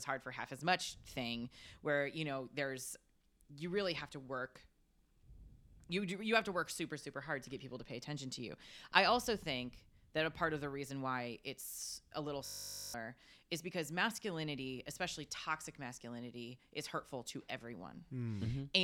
hard for half as much thing where you know there's you really have to work you you have to work super super hard to get people to pay attention to you i also think that a part of the reason why it's a little smaller is because masculinity especially toxic masculinity is hurtful to everyone hmm. mm-hmm.